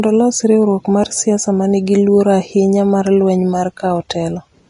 olosi riwruok mar siasa ma nigi luoro ahinya mar lweny mar kawo telo.